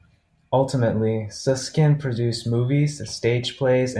Ultimately, Susskind produced movies, stage plays